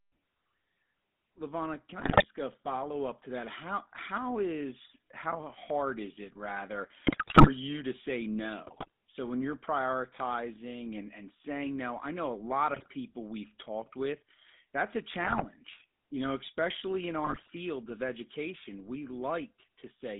LaVonna, can I ask a follow up to that? How how is how hard is it rather for you to say no? So when you're prioritizing and and saying no, I know a lot of people we've talked with, that's a challenge. You know, especially in our fields of education, we like to say